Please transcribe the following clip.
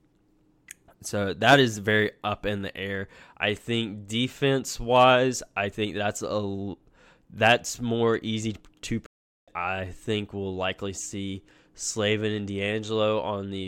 So that is very up in the air. I think defense wise, I think that's a that's more easy to I think we'll likely see Slavin and DeAngelo on the